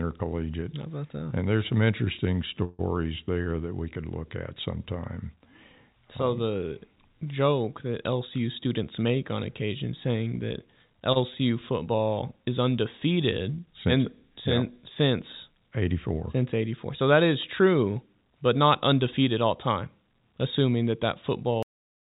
intercollegiate. How about that? And there's some interesting stories there that we could look at sometime. So um, the joke that LCU students make on occasion, saying that LCU football is undefeated since and, sin, since 84. Since 84. So that is true, but not undefeated all time. Assuming that that football